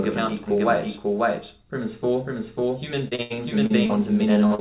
account and given equal weight. Premise 4 Human beings and many non human animals